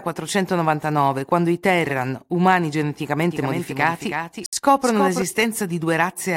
2499, quando i Terran, umani geneticamente modificati, scoprono l'esistenza di due razze